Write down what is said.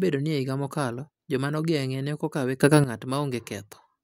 bedo ni e higa mokalo, joma nogeng`e ne ok okawe kaka ng'at "maonge ketho"